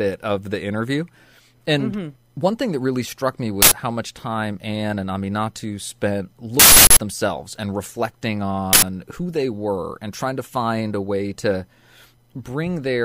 edit of the interview. And mm-hmm. one thing that really struck me was how much time Ann and Aminatou spent looking at themselves and reflecting on who they were and trying to find a way to bring their